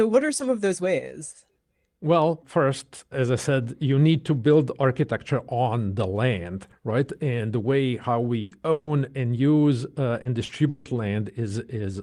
what are some of those ways? Well, first, as I said, you need to build architecture on the land, right? And the way how we own and use uh, and distribute land is is